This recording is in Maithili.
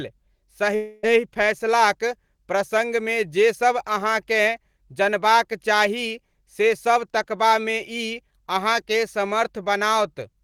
सहित एहि फैसलाक प्रसङ्गमे जे सब अहाँकेँ जनबाक चाही से सब तकबामे ई अहाँकेँ समर्थ बनाओत।